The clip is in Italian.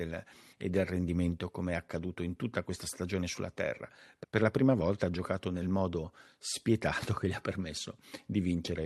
del, e del rendimento come è accaduto in tutta questa stagione sulla terra. Per la prima volta ha giocato nel modo spietato che gli ha permesso di vincere